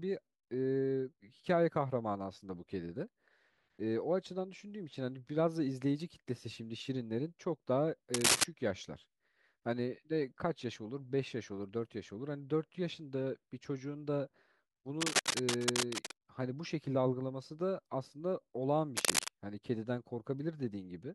bir e, hikaye kahramanı aslında bu kedi de. E, o açıdan düşündüğüm için hani biraz da izleyici kitlesi şimdi Şirinlerin çok daha e, düşük yaşlar. Hani de kaç yaş olur? 5 yaş olur, 4 yaş olur. Hani 4 yaşında bir çocuğun da bunu e, hani bu şekilde algılaması da aslında olağan bir şey. Hani kediden korkabilir dediğin gibi